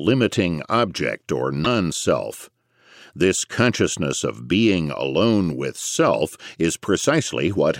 limiting object or non self. This consciousness of being alone with self is precisely what